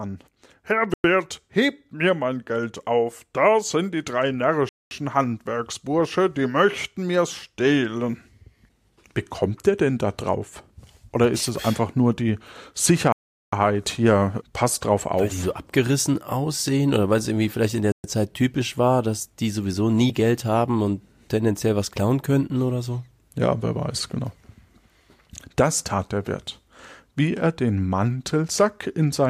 Mann. Herr Wirt, hebt mir mein Geld auf. Da sind die drei närrischen Handwerksbursche, die möchten mir's stehlen. Wie kommt der denn da drauf? Oder ist es einfach nur die Sicherheit hier? Passt drauf auf. Weil die so abgerissen aussehen oder weil es irgendwie vielleicht in der Zeit typisch war, dass die sowieso nie Geld haben und tendenziell was klauen könnten oder so? Ja, wer weiß, genau. Das tat der Wirt. Wie er den Mantelsack in seine